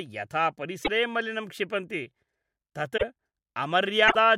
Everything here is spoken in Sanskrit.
यथा परिसरे मलिनं क्षिपन्ति तत् अमर्यादाजनकम्